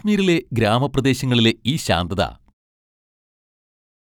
കശ്മീറിലെ ഗ്രാമപ്രദേശങ്ങളിലെ ഈ ശാന്തത വല്ലാത്തൊരു ഉന്മേഷം ആണ്.